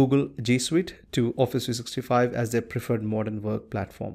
Google G Suite to Office 365 as their preferred modern work platform.